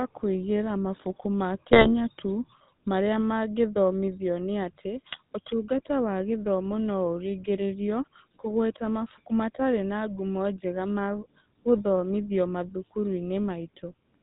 kũigĩra mabuku ma Kenya tu marĩa mangĩthomithio nĩ atĩ, Ũtungata wa Gĩthomo no ũringĩrĩrio kũgweta mabuku matarĩ na ngumo njega ma gũthomithio mathukuru-inĩ maitũ.